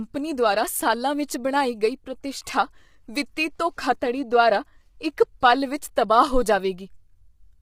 Company ਦੁਆਰਾ ਸਾਲਾਂ ਵਿੱਚ ਬਣਾਈ ਗਈ ਪ੍ਰਤਿਸ਼ਠਾ ਵਿੱਤੀ ਧੋਖਾਧੜੀ ਦੁਆਰਾ ਇੱਕ ਪਲ ਵਿੱਚ ਤਬਾਹ ਹੋ ਜਾਵੇਗੀ।